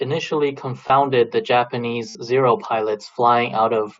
initially confounded the Japanese Zero pilots flying out of